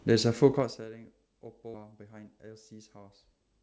There IS A Food Court Selling Apom Berkuah behind Alcie's House